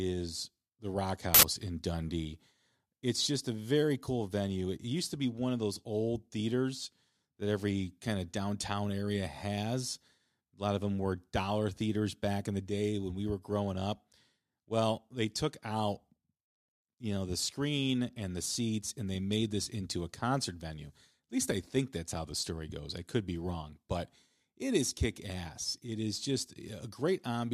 is the Rock House in Dundee. It's just a very cool venue. It used to be one of those old theaters that every kind of downtown area has. A lot of them were dollar theaters back in the day when we were growing up well, they took out you know the screen and the seats and they made this into a concert venue. At least I think that's how the story goes. I could be wrong, but it is kick ass. It is just a great